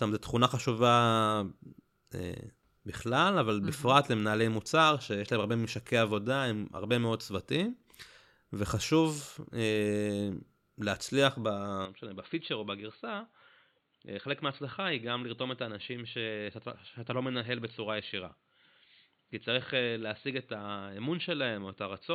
פעם, זו תכונה חשובה אה, בכלל, אבל mm-hmm. בפרט למנהלי מוצר, שיש להם הרבה ממשקי עבודה עם הרבה מאוד צוותים, וחשוב אה, להצליח ב, לא משנה, בפיצ'ר או בגרסה, אה, חלק מההצלחה היא גם לרתום את האנשים שאתה, שאתה לא מנהל בצורה ישירה. כי צריך אה, להשיג את האמון שלהם, או את הרצון